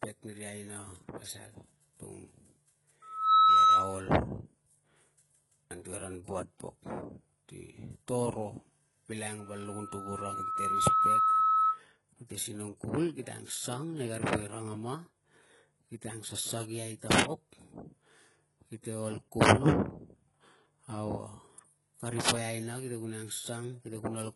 niri aina ka pasal tung ti kara ol anti karan buat pok ti to ro bilangang val lukun tuvura kite respect, kite sinong kuvul, kite ang sang nei kari poi rangama, kite angsasagiai ta pok, kite ol kuvul au kari poi aina kite kun ang sang, kite kun ol